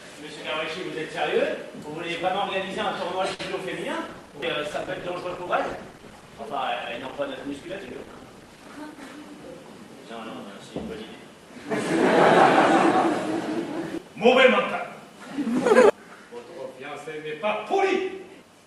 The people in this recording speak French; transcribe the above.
Carvacci, vous êtes sérieux Vous voulez vraiment organiser un tournoi de judo féminin euh, Ça peut être dangereux pour elle. Enfin, elle n'a pas notre musculature. Hein. Non, non, c'est une bonne idée. Mauvais mental Votre fiancée n'est pas poli